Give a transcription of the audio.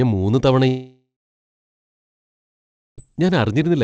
മൂന്ന് തവണയും ഞാൻ അറിഞ്ഞിരുന്നില്ല